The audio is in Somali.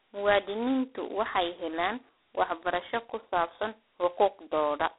Muwaadiniintu waxay helaan waxbarasho ku saabsan xuquuqdooda.